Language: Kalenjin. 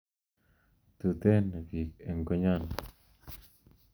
Tuten biik eng konyon